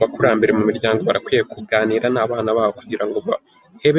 Abakurambere mu miryango barakwiye kuganira n'abana babo kugira bahebe